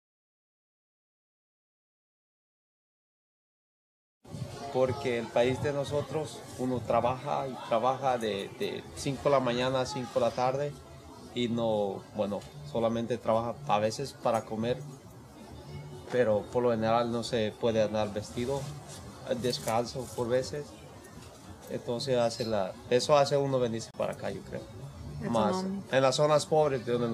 porque el país de nosotros, uno trabaja y trabaja de 5 de la mañana a 5 de la tarde, y no, bueno, solamente trabaja a veces para comer, pero por lo general no se puede andar vestido, descalzo por veces. Entonces hace la, eso hace uno venirse para acá, yo creo. más, en las zonas pobres de donde